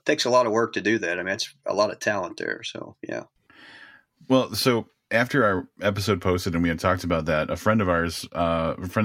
takes a lot of work to do that. I mean, it's a lot of talent there. So yeah. Well, so after our episode posted and we had talked about that, a friend of ours, uh, a friend